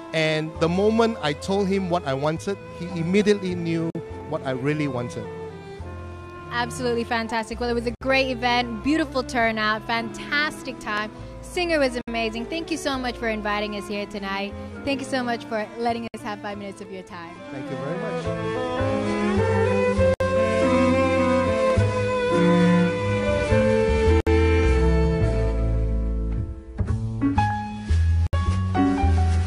And the moment I told him what I wanted, he immediately knew what I really wanted. Absolutely fantastic. Well, it was a great event, beautiful turnout, fantastic time. Singer was amazing. Thank you so much for inviting us here tonight. Thank you so much for letting us have five minutes of your time. Thank you very much.